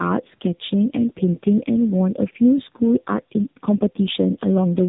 art sketching and painting and won a few school art in competition along the